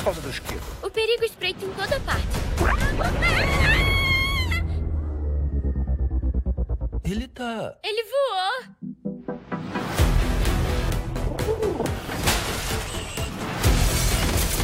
causa do esquilo. O perigo espreita em toda parte. Ah! Ele tá. Ele voou!